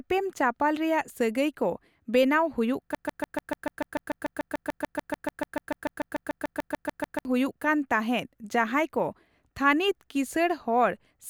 ᱮᱯᱮᱢᱪᱟᱯᱟᱞ ᱨᱮᱭᱟᱜ ᱥᱟᱹᱜᱟᱹᱭ ᱠᱚ ᱵᱮᱱᱟᱣ ᱦᱩᱭᱩᱜ ᱦᱩᱭᱩᱜ ᱠᱟᱱ ᱛᱟᱦᱮᱸᱫ ᱡᱟᱦᱟᱸᱭ ᱠᱚ ᱛᱷᱟᱹᱱᱤᱛ ᱠᱤᱥᱟᱹᱬ ᱦᱚᱲ